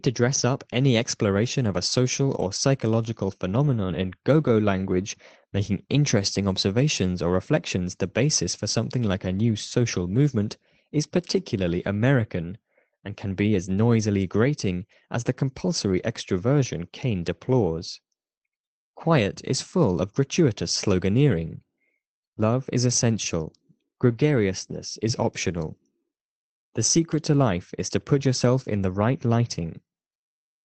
to dress up any exploration of a social or psychological phenomenon in go go language, making interesting observations or reflections the basis for something like a new social movement, is particularly American, and can be as noisily grating as the compulsory extroversion Cain deplores. Quiet is full of gratuitous sloganeering. Love is essential, gregariousness is optional. The secret to life is to put yourself in the right lighting.